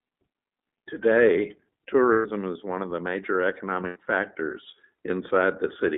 Today, tourism is one of the major economic factors inside the city.